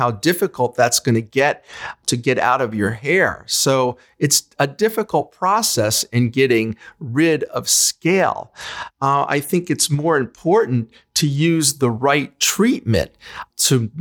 how difficult that's going to get to get out of your hair. So it's a difficult process in getting rid of scale. Uh, I think it's more important to use the right treatment to